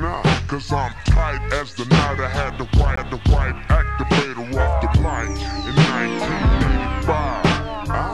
not? Cause I'm tight as the night I had the wipe activator off the light in 1985. I,